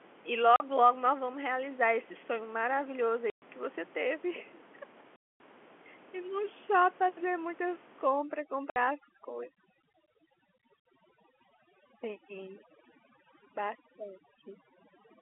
E logo, logo nós vamos realizar esse sonho maravilhoso aí que você teve. E no shopping fazer muitas compras, comprar as coisas. Sim, bastante.